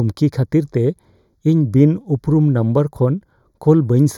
ᱦᱩᱢᱠᱤ ᱠᱷᱟᱹᱛᱤᱨ ᱛᱮ ᱤᱧ ᱵᱤᱱ ᱩᱯᱨᱩᱢ ᱱᱟᱢᱵᱟᱨ ᱠᱷᱚᱱ ᱠᱚᱞ ᱵᱟᱹᱧ